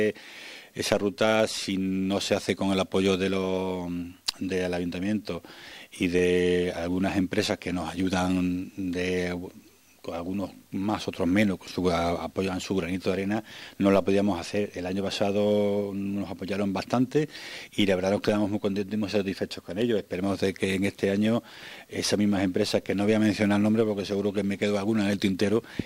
esa ruta, si no se hace con el apoyo de los del ayuntamiento y de algunas empresas que nos ayudan de algunos más, otros menos, su, apoyan su granito de arena, no la podíamos hacer. El año pasado nos apoyaron bastante y la verdad nos quedamos muy contentos y muy satisfechos con ellos. Esperemos de que en este año esas mismas empresas, que no voy a mencionar el nombre porque seguro que me quedo alguna en el tintero